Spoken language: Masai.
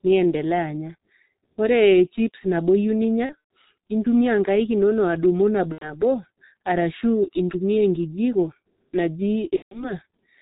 niendelea anya . Ore chips nabo iyou ninya intumia inkaik inono adumu nabo nabo arashu intumiya enkijiko naji